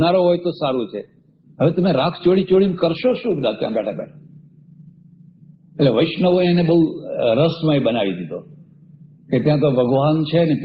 જોનારો હોય તો સારું છે હવે તમે રાખ ચોડી ચોડીને કરશો શું બધા ત્યાં બેઠા બેઠા એટલે વૈષ્ણવો એને બહુ રસમય બનાવી દીધો કે ત્યાં તો ભગવાન છે ને